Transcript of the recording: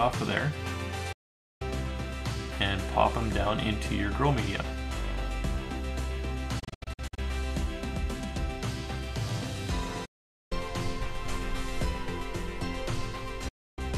off of there and pop them down into your grow media.